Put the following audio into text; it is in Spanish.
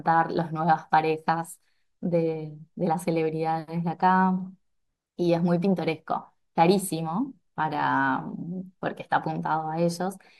las nuevas parejas de, de las celebridades de acá. Y es muy pintoresco, carísimo, para, porque está apuntado a ellos.